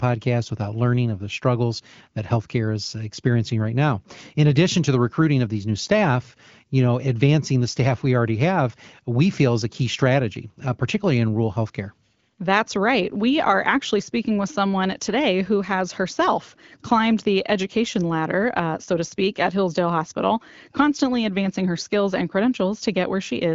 podcast without learning of the struggles that healthcare is experiencing right now. In addition to the recruiting of these new staff, you know, advancing the staff we already have, we feel is a key strategy, uh, particularly in rural healthcare. That's right. We are actually speaking with someone today who has herself climbed the education ladder, uh, so to speak, at Hillsdale Hospital, constantly advancing her skills and credentials to get where she is